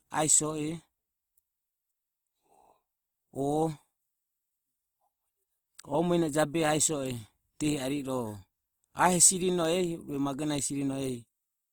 asiso e o o mueno e jabehi asiso e dehi ari irohe a hesi rinoho ehi arue magonahe hesi rino ehi